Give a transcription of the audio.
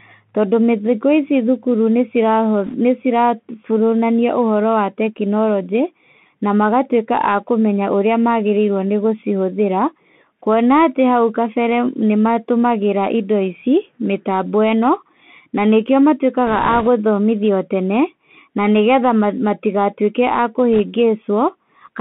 Tondũ thikũ ici thukuru nĩ irabundithania ũhoro wa tekinoronjĩ, na magatuĩka a kũmenya ũrĩa magĩrĩirwo nĩ gũcihũthĩra, kwona atĩ haũ kabere nĩ matũmagĩra mĩtambo ĩno, na nĩkĩo matuĩkaga a gũthomĩthio tene, na nĩgetha matigatuĩke a kũhĩngĩcwo,